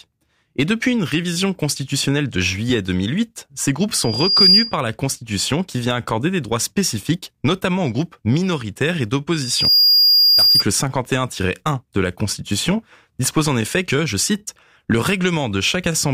Et depuis une révision constitutionnelle de juillet 2008, ces groupes sont reconnus par la Constitution qui vient accorder des droits spécifiques, notamment aux groupes minoritaires et d'opposition. L'article 51-1 de la Constitution dispose en effet que, je cite, le règlement de chaque assemblée